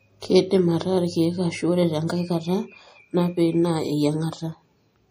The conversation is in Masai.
kindim ataa ilkeek ashu ore tenkae kataa napii na eyiangata.